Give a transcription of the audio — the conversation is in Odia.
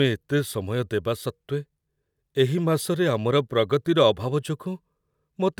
ଏତେ ସମୟ ଦେବା ସତ୍ତ୍ୱେ ଏହି ମାସରେ ଆମର ପ୍ରଗତିର ଅଭାବ ଯୋଗୁଁ ମୋତେ